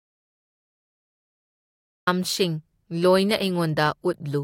ꯑꯦꯂꯥꯝꯁꯤꯡ ꯂꯣꯏꯅ ꯑꯩꯉꯣꯟꯗ ꯎꯠꯂꯨ꯫